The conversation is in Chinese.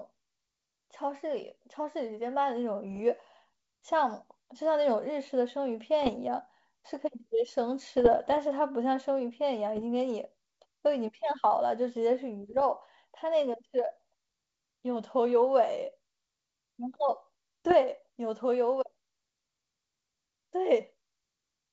超市里超市里直接卖的那种鱼，像就像那种日式的生鱼片一样，是可以直接生吃的，但是它不像生鱼片一样已经给你。都已经片好了，就直接是鱼肉。它那个是有头有尾，然后对，有头有尾，对。